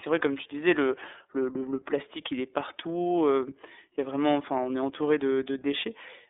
c'est vrai, comme tu disais, le, le, le, plastique il est partout. Euh, il y a vraiment, enfin, on est entouré de, de déchets.